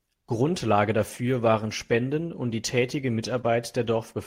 Grundlage dafür waren Spenden und die tätige Mitarbeit der